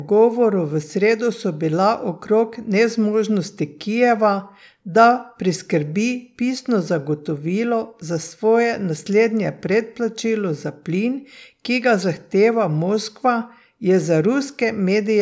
pogovorov v sredo so bila okrog nezmožnosti Kijeva, da priskrbi pisno zagotovilo za svoje naslednje predplačilo za plin, ki ga zahteva Moskva, je za ruske medijev